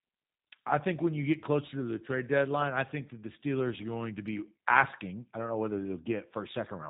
I think when you get closer to the trade deadline, I think that the Steelers are going to be asking. I don't know whether they'll get for a second round